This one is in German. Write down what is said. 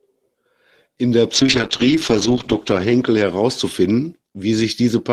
In der Psychatrie versucht Doktor Henkel herauszufinden, wie sich diese